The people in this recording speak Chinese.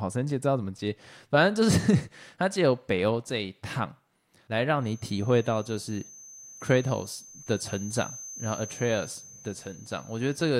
好神奇，知道怎么接。反正就是他借由北欧这一趟，来让你体会到就是 Cratos 的成长，然后 Atreus 的成长。我觉得这个